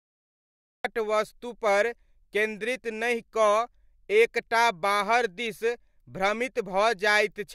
निकट वस्तुपर केन्द्रित नहि कऽ एक टा बाहर दिस भ्रमित भऽ जाइत